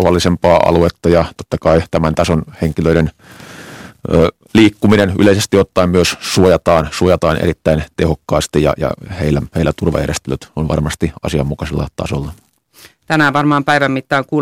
rauhallisempaa aluetta ja totta kai tämän tason henkilöiden ö, liikkuminen yleisesti ottaen myös suojataan, suojataan erittäin tehokkaasti ja, ja heillä, heillä turvajärjestelyt on varmasti asianmukaisella tasolla. Tänään varmaan päivän mittaan